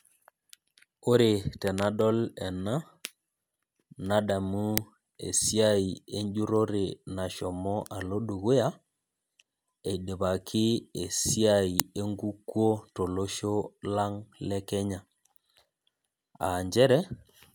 Ore tenadol ena, nadamu esiai ejurrore nashomo alo dukuya, eidipaki esiai enkukuo tolosho lang le Kenya. Ah njere,